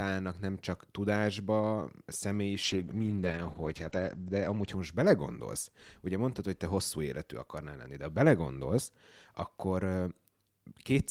állnak nem csak tudásba, személyiségbe, mindenhogy. Hát, e, de amúgy, ha most belegondolsz, ugye mondtad, hogy te hosszú életű akarnál lenni, de ha belegondolsz, akkor 200